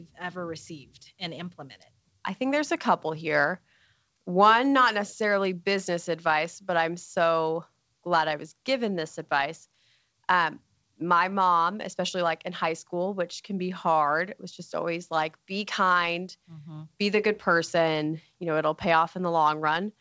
you've ever received and implemented? I think there's a couple here one, not necessarily business advice, but I'm so glad I was given this advice. Um, my mom, especially like in high school, which can be hard, was just always like, be kind, mm-hmm. be the good person. You know, it'll pay off in the long run.